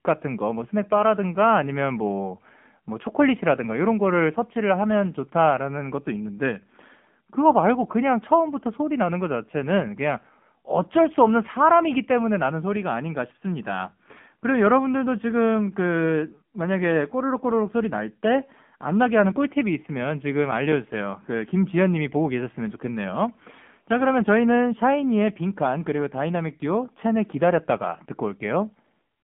같은 거, 뭐 스낵 바라든가 아니면 뭐뭐 초콜릿이라든가 이런 거를 섭취를 하면 좋다라는 것도 있는데 그거 말고 그냥 처음부터 소리 나는 것 자체는 그냥 어쩔 수 없는 사람이기 때문에 나는 소리가 아닌가 싶습니다. 그리고 여러분들도 지금 그 만약에 꼬르륵 꼬르륵 소리 날 때 안 나게 하는 꿀팁이 있으면 지금 알려주세요. 그김지현 님이 보고 계셨으면 좋겠네요. 자 그러면 저희는 샤이니의 빈칸 그리고 다이나믹 듀오 첸의 기다렸다가 듣고 올게요.